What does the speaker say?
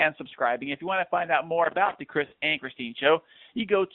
and subscribing. If you want to find out more about the Kris and Kristine Show, you go to